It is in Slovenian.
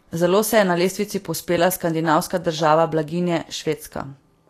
Zelo se je na lestvici povzpela skandinavska država blaginje Švedska.